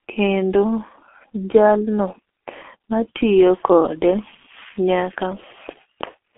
Kendo jalno matiyo kode nyaka